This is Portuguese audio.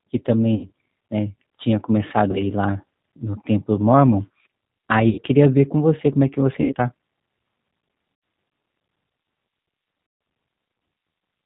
que também, né, tinha começado lá no Templo Mormon. Aí queria ver com você como é que você tá.